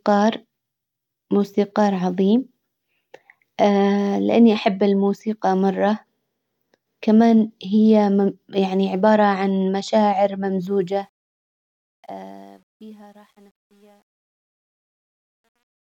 موسيقار عظيم. لاني احب الموسيقى مرة. كمان هي يعني عبارة عن مشاعر ممزوجة فيها راحة نفسية. طبعا كله